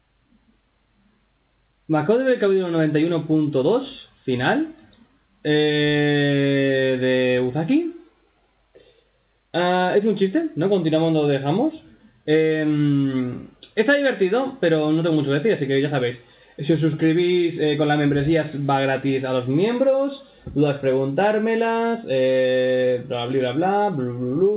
Me acabo de ver el capítulo 91.2, final. Eh, de Uzaki. Ah, es un chiste, ¿no? Continuamos donde dejamos. Em, está divertido, pero no tengo mucho que decir, así que ya sabéis. Si os suscribís eh, con la membresías, va gratis a los miembros, dudas preguntármelas, eh, bla bla bla bla, bla